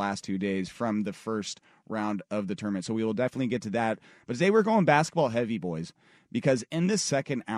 last two days from the first round of the tournament. So we will definitely get to that. But today we're going basketball heavy, boys, because in this second